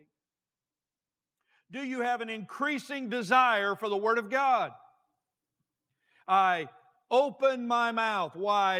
Do you have an increasing desire for the Word of God? I opened my mouth wide